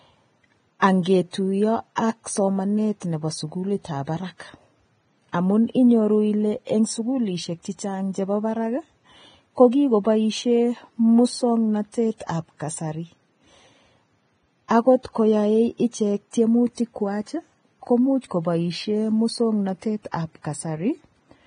angetuiyo ak somanet nebo sukulitab barak amun iyoru ile eng' sukulishek chechang' chebo barak kokikoboishe muswang'natetab kasari akot koyoei ichek tiemutik kwach komuch koboishe muswang'natetab kasari